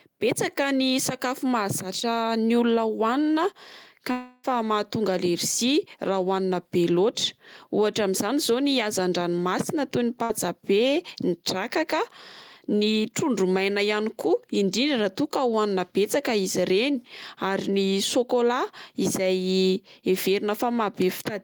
Betsaka ny sakafo mahazatra ny olona oanina kanefa mahatonga alerzia raha oanina be loatra. Ohatra amin'izany zao: ny hazan-dranomasina toy ny patsabe, ny drakaka, ny trondro maina ihany koa indrindra raha toa ka oanina betsaka izy ireny, ary ny chocolat izay heverina fa mahabe fitadidiana